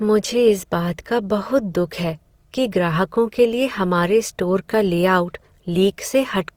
मुझे इस बात का बहुत दुःख है कि ग्राहकों के लिए हमारे स्टोर का लेआउट लीक से हट